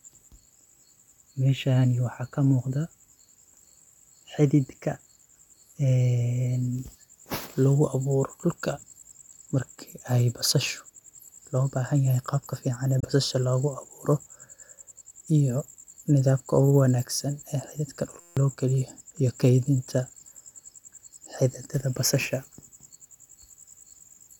Meshan waxa ka muqdoh, xedidka een lagu abuuroh dulka marka ay basashu lo bahanyahay qaabku aay yacni lagu abuuroh eyo xededka ugu wangsan oo Hal Kali inta xeededka basashu.